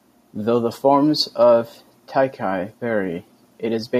Though the forms of teikei vary, it is